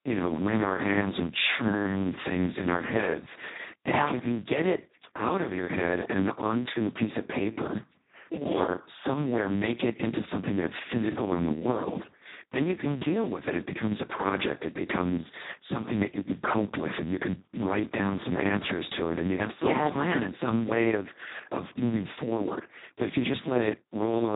you know, wring our hands and churn things in our heads. And yeah. if you can get it out of your head and onto a piece of paper mm-hmm. or somewhere, make it into something that's physical in the world, then you can deal with it. It becomes a project. It becomes something that you can cope with and you can write down some answers to it and you have some yes. plan and some way of, of moving forward. But if you just let it roll